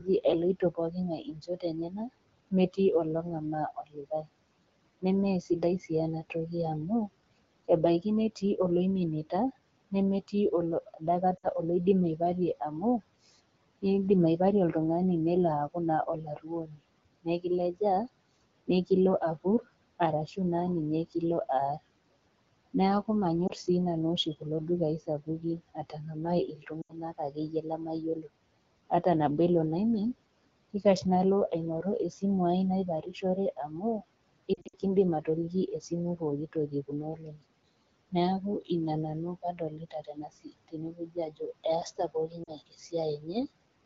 eloito pookin ngai inchot enyena, metii olong'amaa olikai, nemee sidai sii ena toki amu, ebaiki netii oloiminita, nemetii adaikata oloidim aiparie amu, indim aiparie oltung'ani nelo aaku naa olaruoni, nekilejaa, nekilo apur, arashu naa ninye kilo aar, neaku manyor naa oshi nanu kulo dukai sapukin atang'amaai ake iyie iltung'ana lemeyioulo ata nabo elo naomin, eikash nalo aing'oru esimu aai naiparishore amuu kiindim atoliki esimu pookitoki kunaa olong'i. Neaku Ina nanu paadolita nanu tene wueji ajo keasita pooki ngae esiai enye